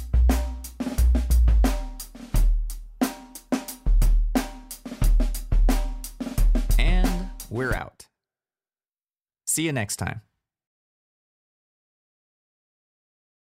See you next time.